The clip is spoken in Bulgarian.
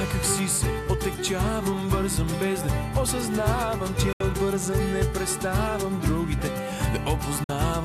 Получавам, бързам без да осъзнавам, че отбързам не преставам другите Да опознавам